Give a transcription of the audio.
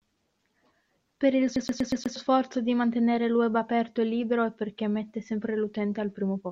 Per il suo sforzo di mantenere il web aperto e libero e perché mette sempre l'utente al primo